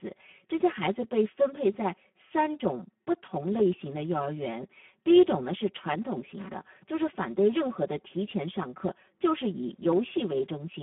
子。这些孩子被分配在三种不同类型的幼儿园。第一种呢是传统型的，就是反对任何的提前上课，就是以游戏为中心